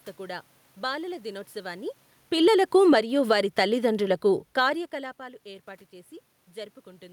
కూడా బాలల దినోత్సవాన్ని, పిల్లలకు మరియు వారి తల్లి తండ్రులకు కార్యకలాపాలు ఏర్పాటుచేసి జరుపుకుంటుంది.